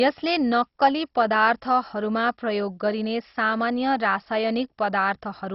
यसले नक्कली पदार्थहरूमा प्रयोग गरिने सामान्य रासायनिक पदार्थहरू